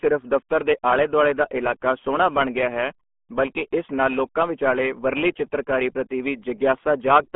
ਸਿਰਫ ਦਫ਼ਤਰ ਦੇ ਆਲੇ ਦੁਆਲੇ ਦਾ ਇਲਾਕਾ ਸੋਹਣਾ ਬਣ ਗਿਆ ਹੈ ਬਲਕਿ ਇਸ ਨਾਲ ਲੋਕਾਂ ਵਿਚਾਲੇ ਵਰਲੀ ਚਿੱਤਰਕਾਰੀ ਪ੍ਰਤੀ ਵੀ ਜਿਗਿਆਸਾ ਜਾਗ